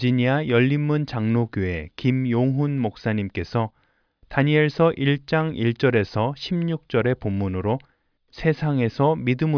버지니아 열린문 장로교회 김용훈 목사님께서 다니엘서 1장 1절에서 16절의 본문으로 세상에서 믿음으로